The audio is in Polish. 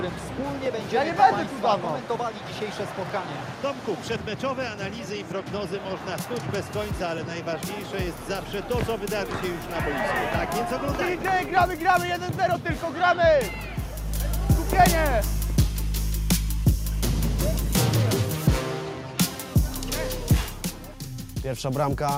którym wspólnie będziemy ja no. komentowali dzisiejsze spotkanie. Tomku, przedmeczowe analizy i prognozy można snuć bez końca, ale najważniejsze jest zawsze to, co wydarzy się już na boisku. Tak więc oglądajmy. gramy, gramy, 1-0, tylko gramy! Skupienie! Pierwsza bramka